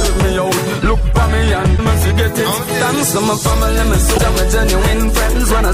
help me out. Look for me and me to get it. Thanks to my family, my soldier, my genuine friends. When I